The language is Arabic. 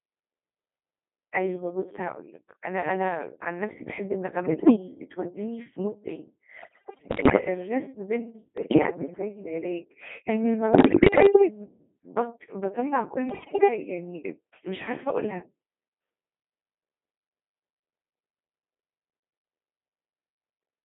أيوة بص هقولك أنا أنا عن نفسي بحب النغمات اللي توديني في مود تاني عشان كده الرسم بالنسبة لي عامل زي العلاج يعني لما بمسك الألوان بط... بطلع كل حاجة يعني مش عارفة أقولها